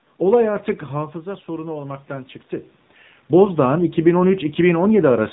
Olay artık hafıza sorunu olmaktan çıktı. Bozdağ'ın 2013-2017